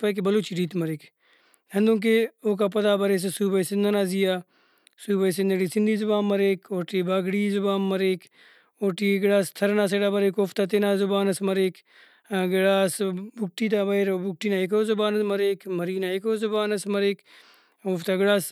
پائک بلوچی ٹی ہیت مریک ۔ہندن کہ اوکا پدا بریسہ صوبہ سندھ ئنا زیہا صوبہ سندھ ٹی سندھی زبان مریک اوٹی باگڑی زبان مریک اوٹی گڑاس تھر ئنا سیڈا بریک اوفتا تینا زبانس مریک گڑاس بگٹی تا بریرہ بگٹی نا یکہ او زبانس مریک مری نا یکہ او زبانس مریک اوفتا گڑاس